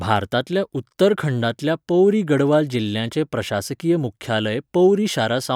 भारतांतल्या उत्तरखंडांतल्या पौरी गढवाल जिल्ल्याचें प्रशासकीय मुख्यालय पौरी शारा सावन